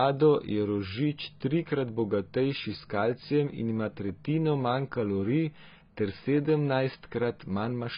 je rožič trikrat bogatejši s kalcijem in ima tretjino manj kalorij ter sedemnajstkrat manj